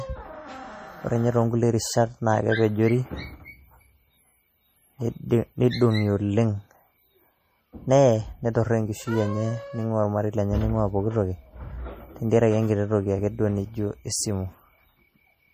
naa kepejori, naye nituraa enkishui enye pesho tenkaraki esimu ake.